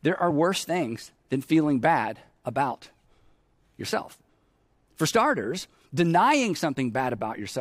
There are worse things than feeling bad about yourself. For starters, denying something bad about yourself,